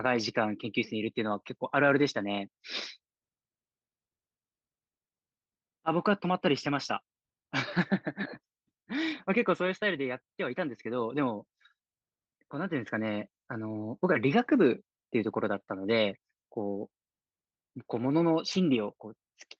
い時間研究室にいるっていうのは結構あるあるでしたね。あ、僕は泊まったりしてました。まあ、結構そういうスタイルでやってはいたんですけど、でも、こう、なんていうんですかね、あのー僕は理学部っていうところだったので、こう、こう、ものの心理をこう、突き、突